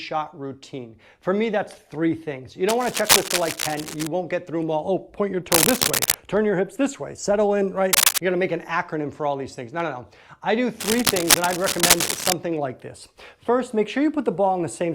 routine. For me, that's three things. You don't want a checklist to like 10. You won't get through them all. Oh, point your toe this way, turn your hips this way, settle in, right? You're gonna make an acronym for all these things. No, no, no. I do three things and I'd recommend something like this. First, make sure you put the ball in the same